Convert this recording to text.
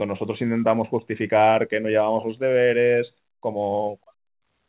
nosotros intentamos justificar que no llevábamos los deberes, como